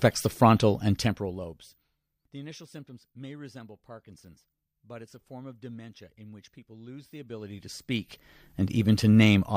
affects the frontal and temporal lobes. The initial symptoms may resemble Parkinson's, but it's a form of dementia in which people lose the ability to speak and even to name